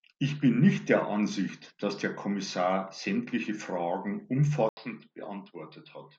Ich bin nicht der Ansicht, dass der Kommissar sämtliche Fragen umfassend beantwortet hat.